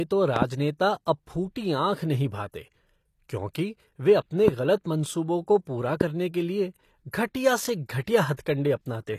तो राजनेता अब फूटी आँख नहीं भाते, क्योंकि वे अपने गलत मंसूबों को पूरा करने के लिए घटिया से घटिया हथकंडे अपनाते